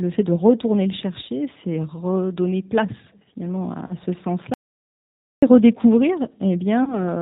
le fait de retourner le chercher, c'est redonner place finalement à ce sens-là redécouvrir eh bien,